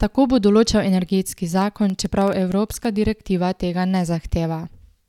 Tako bo določal energetski zakon, čeprav evropska direktiva tega ne zahteva.